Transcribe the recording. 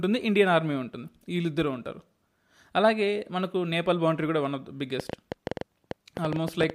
ఉంటుంది Indian army ఉంటుంది వీళ్ళిద్దరూ ఉంటారు అలాగే మనకు నేపాల్ బౌండరీ కూడా one of the biggest almost like